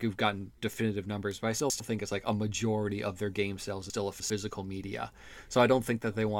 we've gotten definitive numbers, but I still think it's like a majority of their game sales is still a physical media. So I don't think that they want